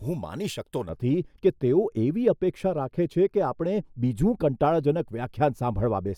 હું માની શકતો નથી કે તેઓ એવી અપેક્ષા રાખે છે કે આપણે બીજું કંટાળાજનક વ્યાખ્યાન સાંભળવા